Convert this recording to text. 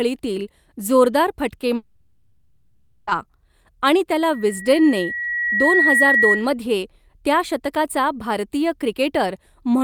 फळीतील जोरदार फटके होता आणि त्याला विस्डेनने दोन हजार दोन मध्ये त्या शतकाचा भारतीय क्रिकेटर